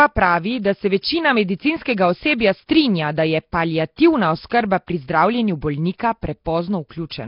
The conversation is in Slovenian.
pravi, da se večina medicinskega osebja strinja, da je paliativna oskrba pri zdravljenju bolnika prepozno vključena.